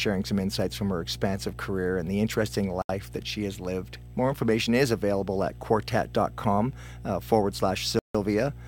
sharing some insights from her expansive career and the interesting life that she has lived. More information is available at quartet.com uh, forward slash Sylvia.